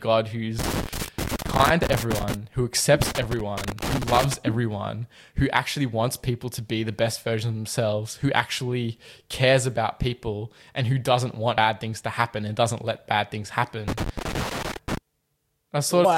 God who's kind to everyone, who accepts everyone, who loves everyone, who actually wants people to be the best version of themselves, who actually cares about people, and who doesn't want bad things to happen and doesn't let bad things happen I sort